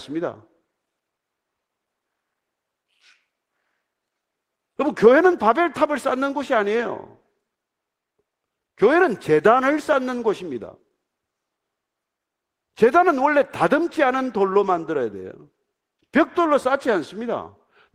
않습니다. 여러분, 교회는 바벨탑을 쌓는 곳이 아니에요. 교회는 재단을 쌓는 곳입니다. 재단은 원래 다듬지 않은 돌로 만들어야 돼요. 벽돌로 쌓지 않습니다.